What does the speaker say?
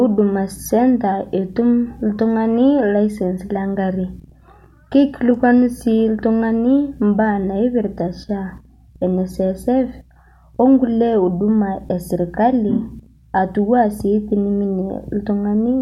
huduma centre etum oltungani license e ngari kekilikwanu si oltungani mbaa naipirta sha nssf o kulie huduma e serkali nepuo aasie tenening oltungani